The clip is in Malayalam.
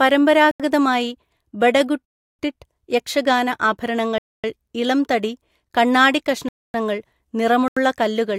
പരമ്പരാഗതമായി, ബഡഗുട്ടിട്ട് യക്ഷഗാന ആഭരണങ്ങൾ ഇളം തടി, കണ്ണാടി കഷണങ്ങൾ, നിറമുള്ള കല്ലുകൾ